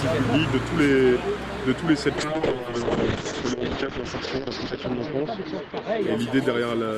du public, de tous les, secteurs, que ce soit le handicap, l'insertion, la protection de l'enfance. Et l'idée derrière,